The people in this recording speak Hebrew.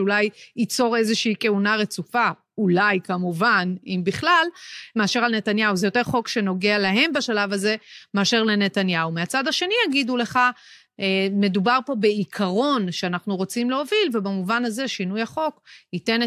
שאולי ייצור איזושהי כהונה רצופה. אולי כמובן, אם בכלל, מאשר על נתניהו. זה יותר חוק שנוגע להם בשלב הזה, מאשר לנתניהו. מהצד השני יגידו לך, אה, מדובר פה בעיקרון שאנחנו רוצים להוביל, ובמובן הזה שינוי החוק ייתן